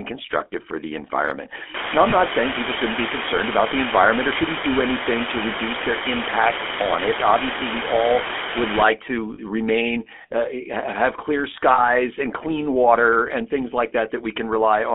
constructive for the environment. Now, I'm not saying people shouldn't be concerned about the environment or shouldn't do anything to reduce their impact on it. Obviously, we all would like to remain, uh, have clear skies and clean water and things like that that we can rely on